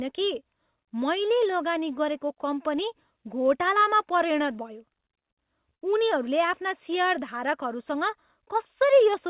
कि मैले लगानी गरेको कम्पनी घोटालामा परिणत भयो। उनीहरूले आफ्ना सेयरधारकहरूसँग कसरी यसो